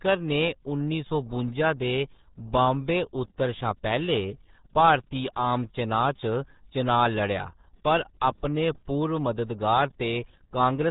ने उन्नी सौ बुंजा दे बाम्बे उत्तर शा पैह्‌‌‌लें भारती आम चनाऽ च चनाऽ लड़ेआ, पर अपने पूर्व मददगार ते कांग्रेस